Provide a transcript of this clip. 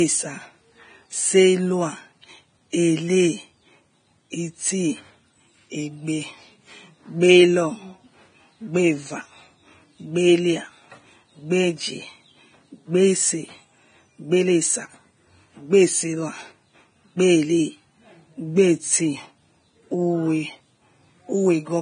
esa, sehlua, efe, echici, egbe, egbe-hia, egbele-eva, egbele-ehaa, egbe- echie, egbe- ese, egbe-esa, egbe- sehlue, egbe-eke, egbe-echiri, uwe, uwego-